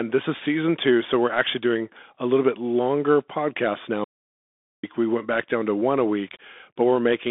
this is season two. So we're actually doing a little bit longer podcasts now. week, we went back down to one a week, but we're making